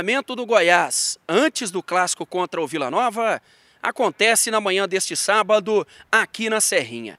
treinamento do Goiás, antes do clássico contra o Vila Nova, acontece na manhã deste sábado aqui na Serrinha.